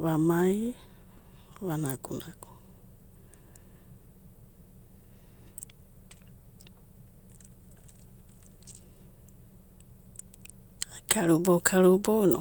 vamai, va'nagu'nagu, vi karubou karubou